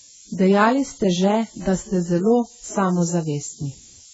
Dejali ste že, da ste zelo samozavestni.